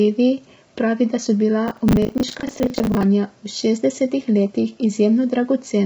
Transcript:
vivi, pravi, da so bila umetniška srečevanja v šestdesetih letih izjemno dragocena